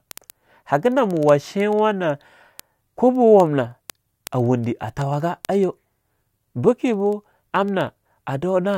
Haganam washeinwa nah kwaba wamna a wunde a tawaga aiyo bekebo amna ado na